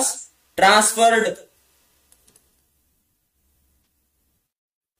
transferred